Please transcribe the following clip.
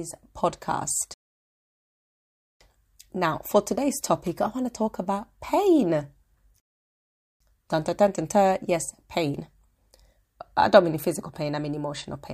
podcast. Now, for today's topic, I want to talk about pain. Dun, dun, dun, dun, dun. Yes, pain. I don't mean physical pain, I mean emotional pain.